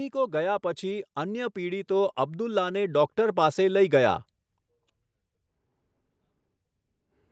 ગયા પછી, અન્ય પીડિતો અબ્દુલ્લાને ડૉક્ટર પાસે લઈ ગયા.